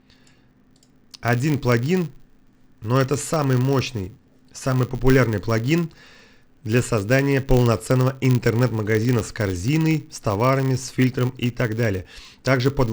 Один плагин, но это самый мощный, самый популярный плагин – для создания полноценного интернет-магазина с корзиной, с товарами, с фильтром и так далее. Также под